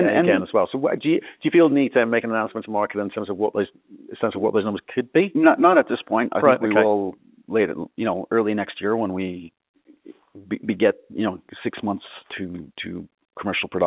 and, and again as well. So, what, do you do you feel the need to make an announcement to market in terms of what those sense of what those numbers could be? Not not at this point. I right, think we okay. will later, you know, early next year when we be, be, get you know six months to to commercial